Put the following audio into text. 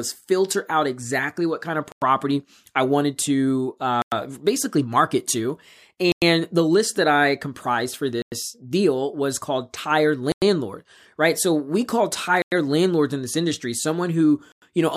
was filter out exactly what kind of property I wanted to uh, basically market to. And the list that I comprised for this deal was called tired landlord, right? So we call tired landlords in this industry someone who, you know,